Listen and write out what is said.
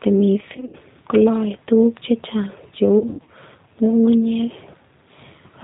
mising kolae tukuk chechang cheu ngungunyek